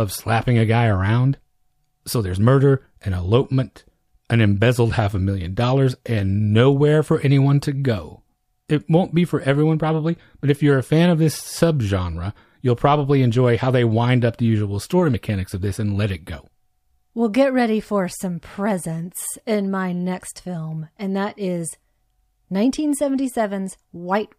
above slapping a guy around. So there's murder, an elopement, an embezzled half a million dollars, and nowhere for anyone to go it won't be for everyone probably, but if you're a fan of this subgenre, you'll probably enjoy how they wind up the usual story mechanics of this and let it go. Well, get ready for some presents in my next film, and that is 1977's White